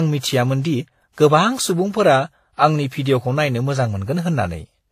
आं मिथियामोनदि गोबां सुबुंफोरा आंनि भिडिअ'खौ नायनो मोजां मोनगोन होन्नानै।